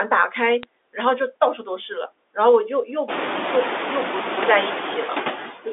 打开，然后就到处都是了，然后我又又又又不不在一起了，所以